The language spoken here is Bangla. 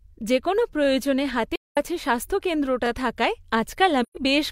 যে কোনও প্রয়োজনে হাতের কাছে স্বাস্থ্যকেন্দ্রটা থাকায় আজকাল বেশ